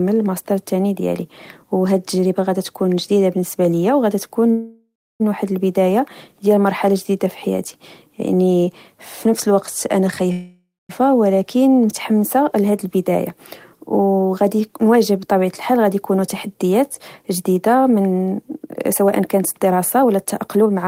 الماستر التاني ديالي. هاد تجربة جديدة بالنسبة لي، وغدا تكون بداية ديال مرحلة جديدة فحياتي. يعني في نفس الوقت، أنا خايفة ولكن متحمسة لهاد البداية وغدي نواجه بطبيعة الحال غدي يكونو تحديات جديدة سواءا كنت الدراسة ولا التأقلم مع